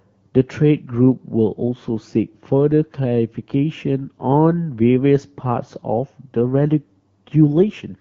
the trade group will also seek further clarification on various parts of the